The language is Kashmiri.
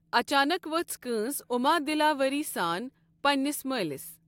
اَچانک ؤژھ کۭنٛس عُما دِلا ؤری سان پنٛنِس مٲلِس۔